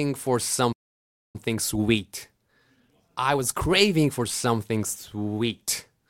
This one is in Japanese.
for something sweet. I was craving for something sweet.